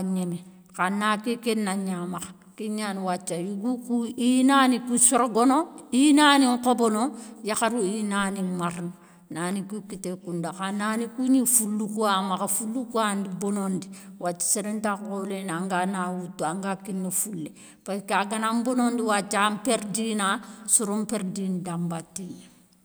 gnémé kha na kéké na gna makha ké gnani wathia yougou kou iyi nani kou sorgono, iyi nani nkhobono, yakharou i ya nani marana nani kou kité koundouwa, kha nani, kou gni foulou kouwa makha foulou kouwanda bonondi wathia séré ntakha holéné anga na woutou anga kini foulé. Perki a gana nbonondi wathia, an perdina soron perdini dan baté ŋa.